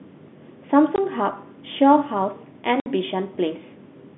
Samsung Hub Shaw House and Bishan Place